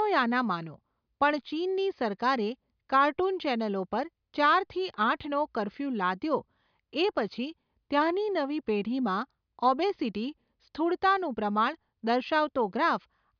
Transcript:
યા ન માનો, પણ ચીનની સરકારે, કાર્ટૂન ચેનલો પર ચાર થી આઠ નો કરફ્યૂ લાદ્યો એ પછી, ત્યાંની નવી પેઢીમાં, ઓબેસિટી, સ્થૂળતાનું પ્રમાણ, દર્શાવતો ગ્રાફ,